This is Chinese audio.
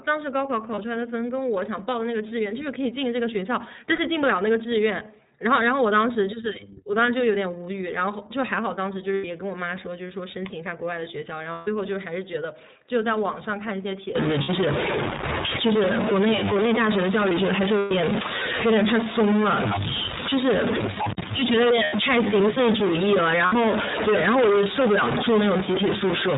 当时高考考出来的分跟我想报的那个志愿就是可以进这个学校，但是进不了那个志愿。然后，然后我当时就是，我当时就有点无语。然后就还好，当时就是也跟我妈说，就是说申请一下国外的学校。然后就是还是觉得，就在网上看一些帖子，就是。就是国内国内大学的教育，觉得还是有点有点太松了，就是就觉得有点太形式主义了。然后对，然后我也受不了住那种集体宿舍。